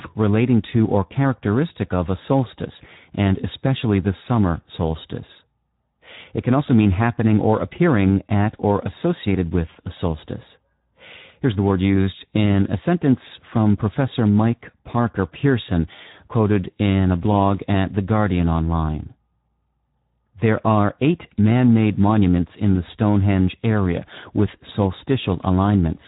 relating to, or characteristic of a solstice, and especially the summer solstice. It can also mean happening or appearing at or associated with a solstice. Here's the word used in a sentence from Professor Mike Parker Pearson, quoted in a blog at The Guardian Online. There are eight man made monuments in the Stonehenge area with solstitial alignments